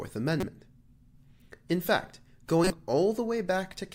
Amendment. In fact, going all the way back to